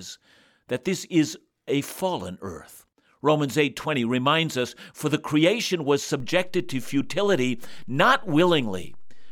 that this is a fallen earth. Romans 8:20 reminds us, "For the creation was subjected to futility not willingly,